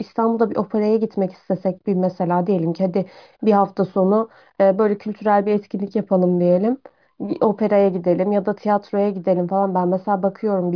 İstanbul'da bir operaya gitmek istesek bir mesela diyelim ki hadi bir hafta sonu e, böyle kültürel bir etkinlik yapalım diyelim. Bir operaya gidelim ya da tiyatroya gidelim falan. Ben mesela bakıyorum bir